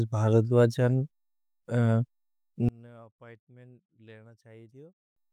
भारतवाजन न अपाइटमेन लेना चाही रहा हूँ।